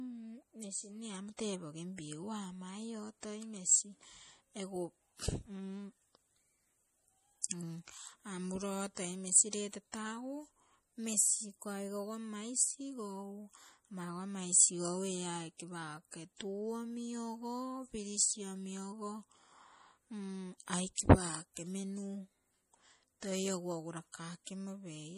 mesi mne amo tepogimpigu amai oo toi pesi egu amuro toi mesi lee tata egu nusi iko aigou ogo ama isigou, ama ogo ama e isigou ei ike pake tuu omi ogo pirisi omi ogo aike pake menu toi ogu ogu rakakimo pei